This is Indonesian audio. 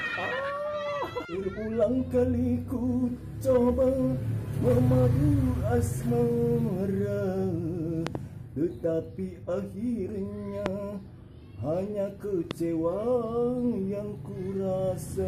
Berulang kali ku coba memadu asmara Tetapi akhirnya hanya kecewa yang ku rasa